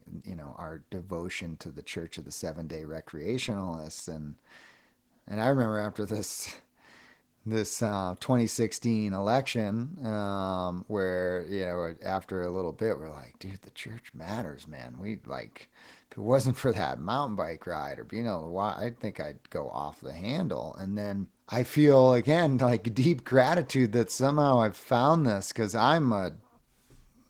you know our devotion to the Church of the Seven Day Recreationalists, and and I remember after this this uh, 2016 election um, where you know after a little bit we're like, dude, the church matters, man. We like if it wasn't for that mountain bike ride or being able to walk, I think I'd go off the handle, and then. I feel again like deep gratitude that somehow I've found this because I'm a